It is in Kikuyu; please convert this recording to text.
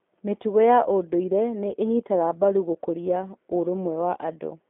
Mĩtugo ya ũndũire nĩ ĩnyitaga mbaru gũkũria ũrũmwe wa andũ.